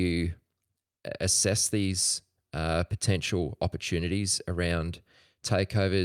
you uh, assess these uh, potential opportunities around takeovers,